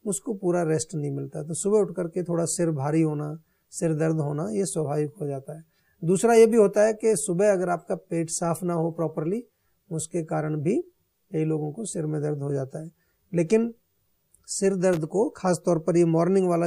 उसको पूरा रेस्ट नहीं मिलता तो सुबह उठ करके थोड़ा सिर भारी होना सिर दर्द होना ये स्वाभाविक हो जाता है दूसरा ये भी होता है कि सुबह अगर आपका पेट साफ ना हो प्रॉपरली उसके कारण भी कई लोगों को सिर में दर्द हो जाता है लेकिन सिर दर्द को खास तौर पर ये मॉर्निंग वाला